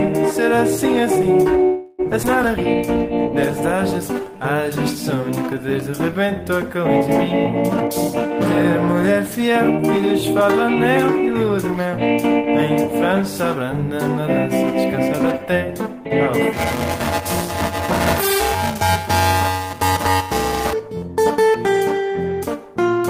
ser assim, assim, assinar a rir. Desde a gesto, gesto sonho que desde de repente estou acalente de mim. Ter mulher fiel, filhos fado anel e lua de mel. Em França, branda, na dança, descansada até ao fim.